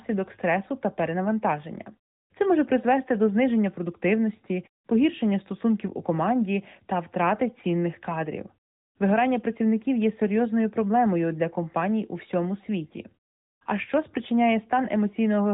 внаслідок стресу та перенавантаження. Це може призвести до зниження продуктивності, погіршення стосунків у команді та втрати цінних кадрів. Вигорання працівників є серйозною проблемою для компаній у всьому світі. А що спричиняє стан емоційного